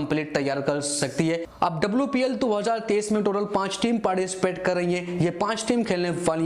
complete तैयार कर सकती है अब डब्ल्यू पी में टोटल पांच टीम पार्टिसिपेट कर रही है ये पांच टीम खेलने वाली